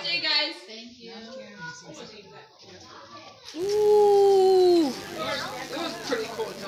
day, guys. Thank you. Ooh. It was pretty cool,